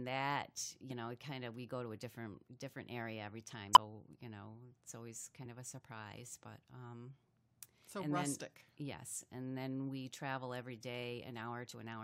that, you know, it kind of we go to a different different area every time, so you know it's always kind of a surprise. But um, so rustic, then, yes. And then we travel every day, an hour to an hour